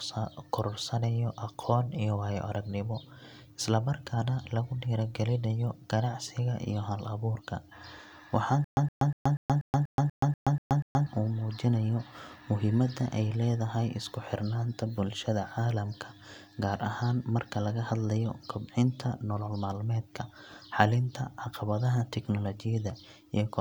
korodhsanayo aqoon iyo waayo-aragnimo, isla markaana lagu dhiirrigelinayo ganacsiga iyo hal-abuurka. Waxaan uu muujinayo muhiimadda ay leedahay isku xidhnaanta bulshada caalamka, gaar ahaan marka laga hadlayo kobcinta nolol maalmeedka, xalinta caqabadaha teknoolajiyadda iyo kor